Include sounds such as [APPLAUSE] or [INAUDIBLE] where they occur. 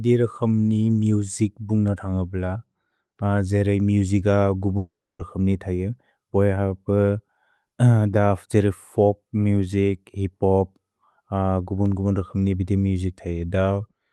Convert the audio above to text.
रक्सम्नि मिउजिक् बुन्ग्न थन्ग ब्ल। जेरे मिउजिक गुबुन् रक्सम्नि थै। भोए हप [HESITATION] द जेरे फोल्क् मुसिच्, हिप्-होप्, [HESITATION] गुबुन् गुबुन् रक्सम्नि बिति मिउजिक् थै। द